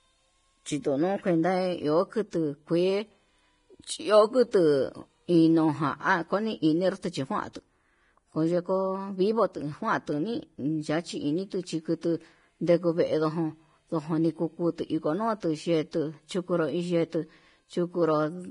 Chitonuu kuenta iho kutuu kue xhio kutuu, inuu ján koni inerte chikuanduu konyeko vivo tu njuanduu ni'í niyachi inituu kutuu ndekundeduu jún, ndojo ni kukutu ndinono tuu yetuu chukunro yetuu, chukunro